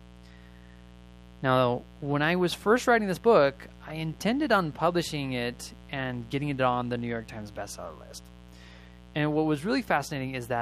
Now, when I was first writing this book, I intended on publishing it and getting it on the New York Times bestseller list. And what was really fascinating is